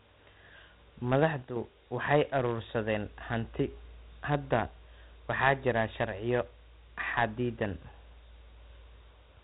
Madaxdu waxay urursadeen hanti. Hadda waxaa jira sharciyo xaddidan.